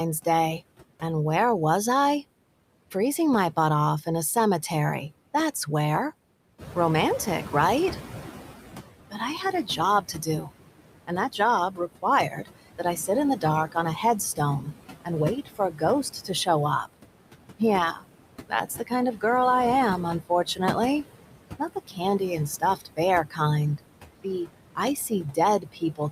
Day. And where was I? Freezing my butt off in a cemetery. That's where. Romantic, right? But I had a job to do. And that job required that I sit in the dark on a headstone and wait for a ghost to show up. Yeah, that's the kind of girl I am, unfortunately. Not the candy and stuffed bear kind, the I see dead people